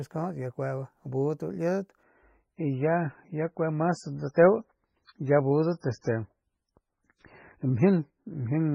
ru stakjajauts y kue budat ru liedat y ya kue mas dateu ya budat este mjing mjing